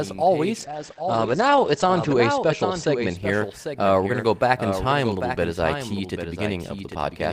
page, as always. Uh, but now it's on to a special segment here. Uh, we're going to go back in time a little bit, as I teased at the beginning of the podcast.